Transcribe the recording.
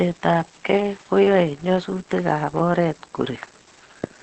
Tesetai ab kei ko yae nyasutik ab oret ko rek